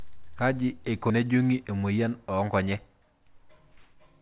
Kajieikoni tenejungi emoyian onkonyek?